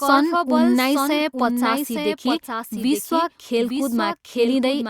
korfball सन् उन्नाइस सय पचासीदेखि विश्व खेलकुदमा